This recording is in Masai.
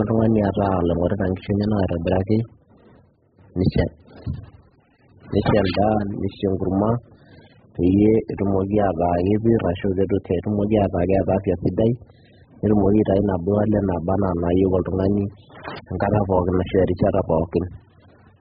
oltung'ani ataa oloing'orita nkoshu enyanak aitobiraki, nisho endaa, nisho enkurma, peyie etumoki ataa kepir, arashu ketumoki ataa keeta afya sidai, netumoki aitayu naduo ale naba enaa nayieu oltung'ani, enkata pookin ashu erishata pookin.